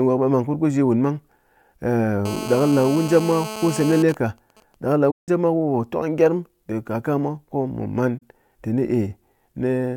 ɓe mang kurkuzhi wun ɓang eh ɗa kɨ le wun jep mwa wu sem lele ka ɗa kɨ le jep mwa wu tong gyerm de kaka mwa ko mwa man tɨné eh nɨ